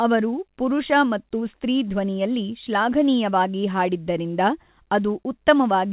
ಅವರು ಪುರುಷ ಮತ್ತು ಸ್ತ್ರೀ ಧ್ವನಿಯಲ್ಲಿ ಶ್ಲಾಘನೀಯವಾಗಿ ಹಾಡಿದ್ದರಿಂದ ಅದು ಉತ್ತಮವಾಗಿ